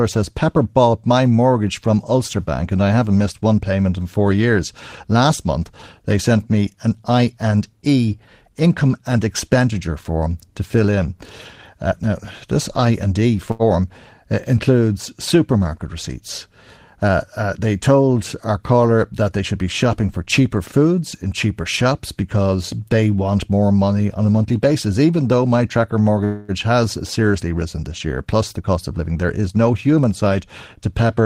says Pepper bought my mortgage from Ulster Bank, and I haven't missed one payment in four years. Last month, they sent me an I and E income and expenditure form to fill in. Uh, now, this I&D form uh, includes supermarket receipts. Uh, uh, they told our caller that they should be shopping for cheaper foods in cheaper shops because they want more money on a monthly basis. Even though my tracker mortgage has seriously risen this year, plus the cost of living, there is no human side to pepper.